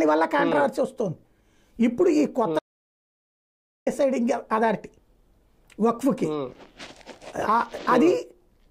దానివల్ల కాంట్రవర్సీ వస్తుంది ఇప్పుడు ఈ కొత్త డిసైడింగ్ అథారిటీ వక్ఫ్కి అది